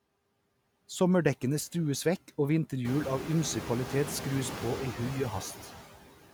Sommerdekkene stues vekk og vinterhjul av ymse kvalitet skrus på i hui og hast.